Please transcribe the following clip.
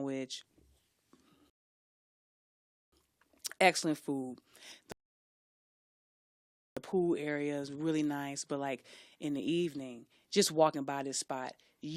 sandwich. Excellent food. The pool area is really nice, but like in the evening, just walking by this spot, you